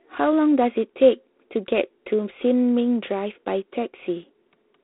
how long does it take to get to Sin Ming Drive by taxi